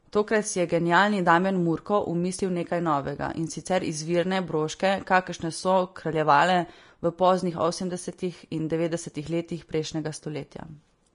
Tokrat si je genialni Damjan Murko omislil nekaj novega, in sicer izvirne broške, kakršne so kraljevale v poznih osemdesetih in devetdesetih letih prejšnjega stoletja.